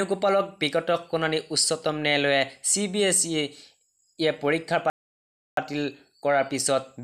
বেণুগোপালক বিগত শুনানি উচ্চতম ন্যায়ালয়ে চি বি এছ ইয়ে পৰীক্ষা পাতিল কৰাৰ পিছত